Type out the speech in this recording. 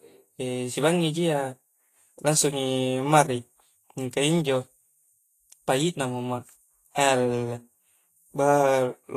e' sibanggi' ji iya langsungi ma'ri, mingka injo' pahi'na muhamma' elelele beh